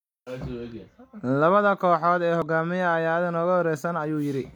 Labada kooxood ee hogaaminaya aad ayay nooga horeeyeen, ayuu yidhi."